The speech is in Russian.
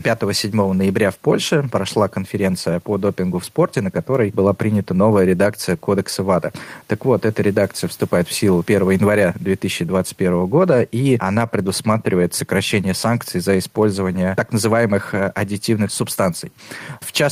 5-7 ноября в Польше прошла конференция по допингу в спорте, на которой была принята новая редакция кодекса ВАДА. Так вот, эта редакция вступает в силу 1 января 2021 года, и она предусматривает сокращение санкций за использование так называемых э, аддитивных субстанций. В